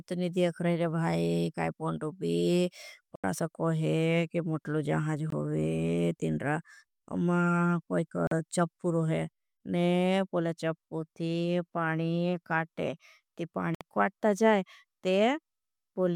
तो नहीं देख रहा है भाई काई पंडूबी। पड़ा सको है के मुटलो जहाँ हाँ होगे तिन्रा अम्मा कोई का। चप्पू रोहे ने पूली चप्पू थी पानी काटे ती पानी काटता जाए। ते पूली